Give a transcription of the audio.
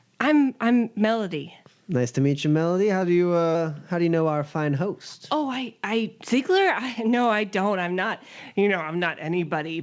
I'm I'm Melody. Nice to meet you, Melody. How do you uh how do you know our fine host? Oh, I I Ziegler? I no, I don't. I'm not, you know, I'm not anybody,